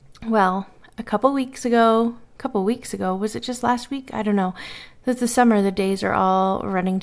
Well, a couple weeks ago, a couple weeks ago, was it just last week? I don't know. It's the summer, the days are all running